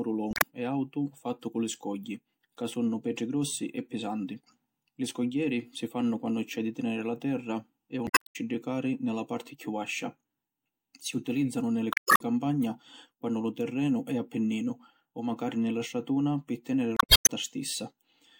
muru longu e autu fattu cu li scogghi, ca sunnu petri grossi e pisanti. Li scogghieri si fannu quannu c’è di teniri la terra e ‘un la fari sciddicari ni la parti chiù vascia. Si utilizzanu ni li casi di campagna quannu lu terrenu è a pinninu o macari ni li stratuna pi teniri la strata stissa.